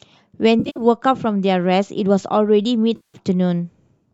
when they woke up from their rest it was already mid afternoon